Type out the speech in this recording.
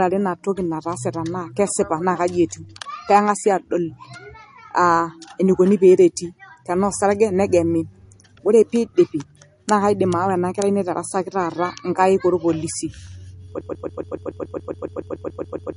ina toki nataase te naa kesipa naa kaji etiu, pee engasi adol aah enikoni pee ereti tenaa osarge negemi ore pee idipi naa kaidim aawa ena kerai naitaraski taata nkaik orpolisi ore